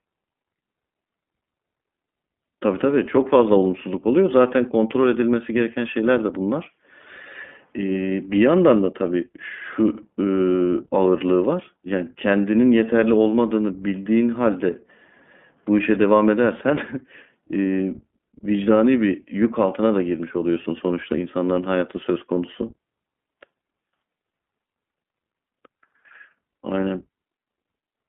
Tabii tabii çok fazla olumsuzluk oluyor. Zaten kontrol edilmesi gereken şeyler de bunlar. Ee, bir yandan da tabii şu e, ağırlığı var. Yani kendinin yeterli olmadığını bildiğin halde bu işe devam edersen e, vicdani bir yük altına da girmiş oluyorsun sonuçta insanların hayatı söz konusu. Aynen